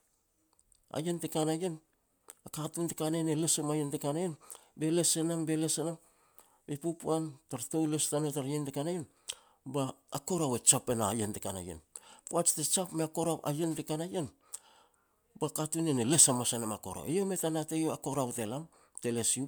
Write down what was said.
A ien te ka na ien, a katun te ka na ien e les em a ien te ka na ien, be les e nam be les e nam, bi popoan tara tou les tanou tara ien te ka na ien, ba korau e jap e na ien te ka na ien. Poaj te jap mea korao a ien teka na ien, ba katun ni ien, e les hamas a nam a korao. Eiau mei ta natei u a korao te lam, te les iu.